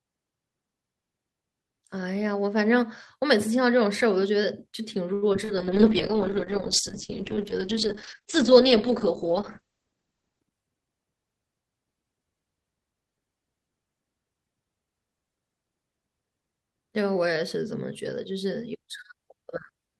哎呀，我反正我每次听到这种事儿，我都觉得就挺弱智的，能不能别跟我说这种事情？就觉得就是自作孽不可活，这个我也是这么觉得，就是有时